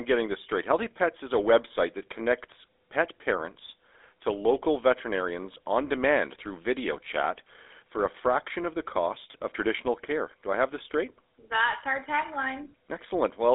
getting this straight. Healthy Pets is a website that connects pet parents to local veterinarians on demand through video chat for a fraction of the cost of traditional care. Do I have this straight? that's our tagline. Excellent. Well,